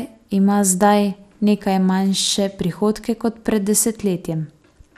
ima zdaj nekaj manjše prihodke kot pred desetletjem.